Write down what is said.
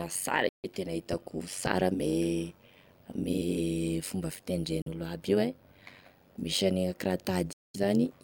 sara tena hitako sara e ame ame fomba fitendren'olo aby io e, misy agn'igny akoraha sary tady zany